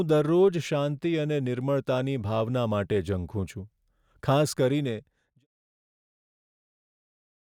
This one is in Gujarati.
દરરોજ શાંતિ અને નિર્મળતાની ભાવના માટે ઝંખું છું, ખાસ કરીને જ્યારે હું ભીડ ભર્યા કલાકોમાં